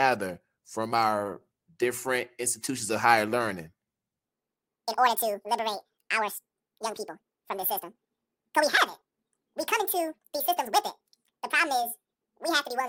gather from our different institutions of higher learning in order to liberate our young people from this system. Because we have it we come into these systems with it. The problem is we have to be willing to